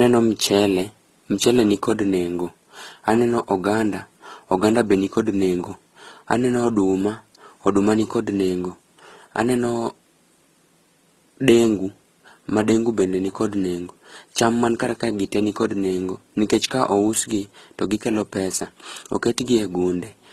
Aneno mchele, mchele ni kod nengo. Aneno oganda, oganda be nikod nengo. Aneno oduma, oduma ni kod nengo. Aneno dengu, ma dengu bende nikod nengo. Cham man kar kae gi te nikod nengo, nikech ka ous gi, to gikelo pesa. Oket gi e gunde,